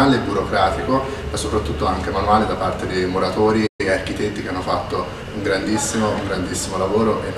burocratico, ma soprattutto anche manuale da parte dei muratori e architetti che hanno fatto un grandissimo, un grandissimo lavoro e